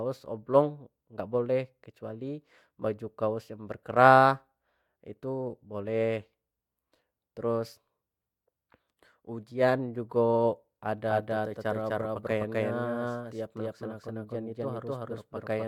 kaos oblong dak boleh, kecuali kecuali baju kaos yang berkerah itu, boleh terus, ujian jugo ado tata cara berpakaian nya setiap melaksanakn jian itu harus berpakaian